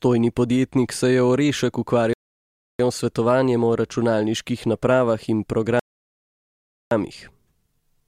podjetnik se je Orešek ukvarjal s svetovanjem o računalniških napravah in programih.